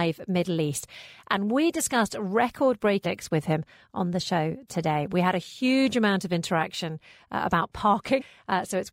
Middle East, and we discussed record breaking logistics with him on the show today. We had a huge amount of interaction uh, about parking, uh, so it's